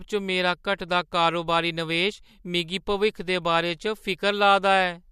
च मेरा घटदा कारोबारी नवेश मिगी भविक्ख दे बारे च फिकर ला दा ऐ।